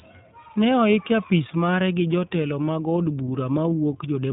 ne oik e apis mare gi jotelo mag od bura mawuok jo